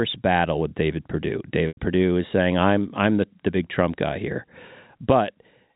battle with David Perdue. David Perdue is saying, I'm, I'm the, the big Trump guy here. But